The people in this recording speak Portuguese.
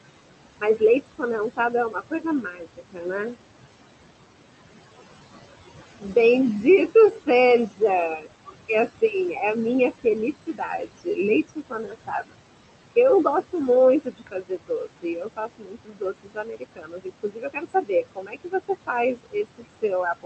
Mas leite condensado é uma coisa mágica, né? Bendito seja, porque assim é a minha felicidade, leite condensado. Porque eu gosto muito de fazer doce, eu faço muitos doces americanos. Inclusive, eu quero saber como é que você faz esse seu apple pie.